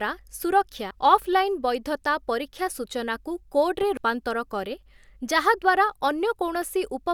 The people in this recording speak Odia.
ସୁରକ୍ଷା ଅଫ୍ ଲାଇନ୍ ବୈଧତା ପରୀକ୍ଷା ସୂଚନାକୁ କୋଡ଼୍‌ରେ ରୂପାନ୍ତର କରେ ଯାହା ଦ୍ଵାରା ଅନ୍ୟ କୌଣସି